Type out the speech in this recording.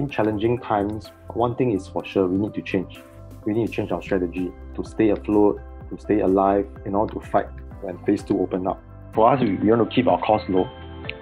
challenging times, one thing is for sure we need to change. We need to change our strategy to stay afloat, to stay alive, in order to fight when phase two open up. For us, we, we want to keep our costs low.